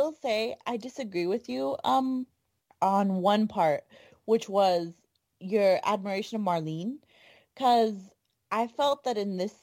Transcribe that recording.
say I disagree with you um on one part, which was your admiration of Marlene cuz I felt that in this